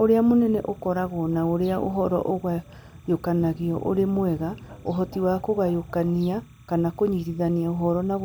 ũrĩa mũnene ũkoragwo na ũrĩa ũhoro ũũnganagio ũrĩ mwega, ũhoti wa kũgayũkania kana kũnyitithania ũhoro na